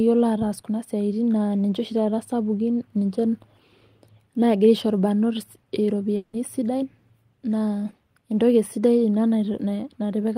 neyiolo aatas kuna siaitin naa, ninche oshi taata isapukin nagira aisho irbanot iropiyani sidan naa, etoki sidai ina natipika